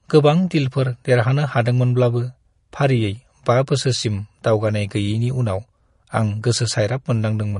गोबां डीलफोर देरहानो हादोंमोनब्लाबो फारियै बा बोसोरसिम दावगानाय गैयैनि उनाव आं गोसो सायराब मोनदांदोंमोन।